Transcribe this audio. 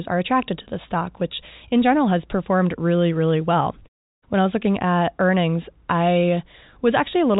are attracted to the stock, which in general has performed really, really well when I was looking at earnings, I was actually a little